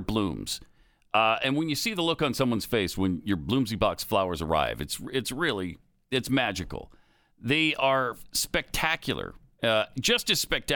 blooms. Uh, and when you see the look on someone's face when your Bloomsy Box flowers arrive, it's it's really it's magical. They are spectacular, uh, just as